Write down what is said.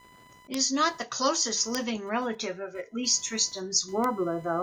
It is not the closest living relative of at least Tristram's warbler